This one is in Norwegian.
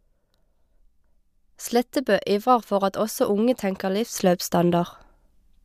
Slettebø ivrer for at også unge tenker livsløpsstandard.